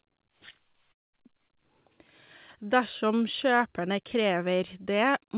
- Dersom kjøperne krever det,